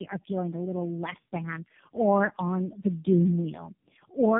are feeling a little less than or on the doom wheel, or